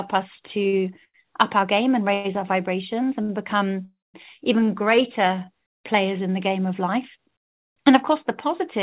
us to up our game and raise our vibrations and become even greater players in the game of life and of course, the positive,